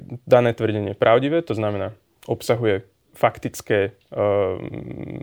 dané tvrdenie pravdivé, to znamená, obsahuje faktické, um,